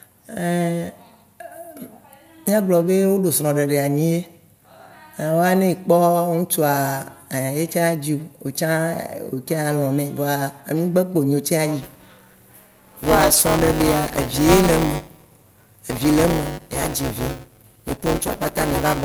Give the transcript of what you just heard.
mìagblɔ be woɖo srɔ̃ɖeɖe anyi ye, nyawoa ne ekpɔ ŋtsua, yetsã adziwò, wò tsã alɔ̃ nɛ. Voa enugbe kpo enyo wò tsã ayi. Vɔa srɔ̃ɖeɖea, evi ye le eme, evi le eme, ya dzi vi, mì ku ŋtsua kpata mìava bɔ